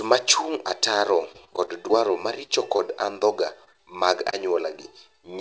ma chung' ataro kod dwaro maricho kod andhoga mag anyuolagi